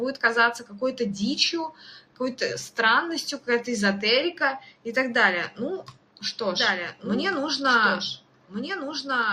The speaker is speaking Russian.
будет казаться какой-то дичью, какой-то странностью, какая-то эзотерика и так далее. Ну, что ж, мне нужно